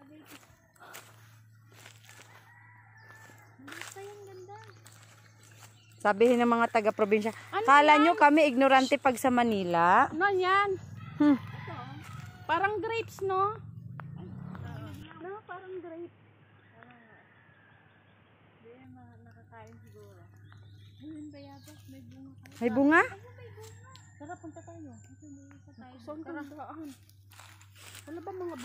Sabihin ng mga taga-probinsya, ano kala nyo kami ignorante pag sa Manila? Ano yan? Hmm. Parang grapes, no? Ano? No, parang grapes. Hindi, nakakain siguro. Ayun, bayabas, may bunga kayo. May bunga? Tara, punta tayo. Saan ka nasaan? Wala ba mga